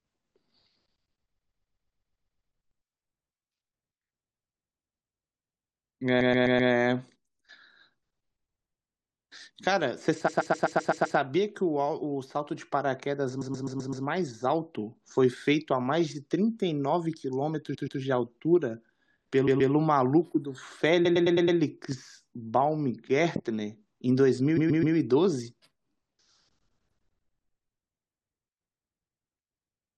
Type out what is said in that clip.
É. Cara, você sabia que o, al- o salto de paraquedas mais alto foi feito a mais de 39 quilômetros de altura pelo maluco do Felix Baumgärtner em 2012?